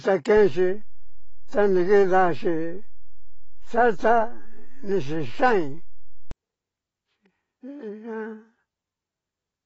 xa kenxhi ta ni kidaxhí salsa ni xixhain ni